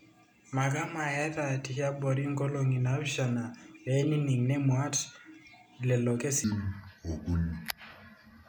Makama eta tiabori nkolongi napishana penining nemut lelo kesin okuni.